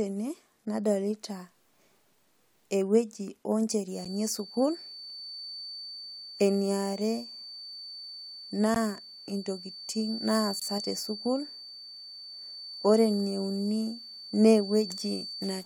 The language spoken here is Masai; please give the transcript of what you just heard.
tene nadolita ewueji o ncheriani e sukuul, eniare naa intokitin naasa te sukuul, ore ene uni naa ewueji